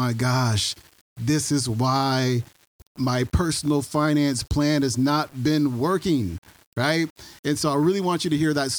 my gosh, this is why my personal finance plan has not been working right? And so I really want you to hear that